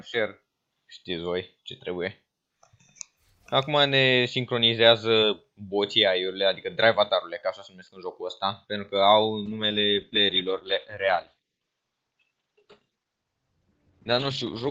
share, știți voi ce trebuie. Acum ne sincronizează boții aiurile, adică drive avatar ca așa se numesc în jocul ăsta, pentru că au numele playerilor reali. Dar nu știu, jocul